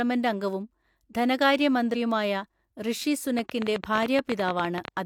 parliament അംഗവും ധനകാര്യമന്ത്രിയുമായ ഋഷി സുനക്കിന്റെ ഭാര്യാപിതാവാണ്